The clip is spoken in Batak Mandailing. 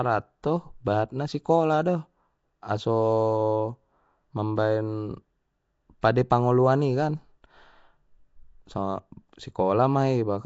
mangaratto bahat na sikola do aso mambaen pade pangoluan i kan sikola ma iba